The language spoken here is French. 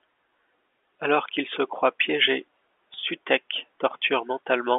Alors qu'il se croit piégé, Sutekh torture mentalement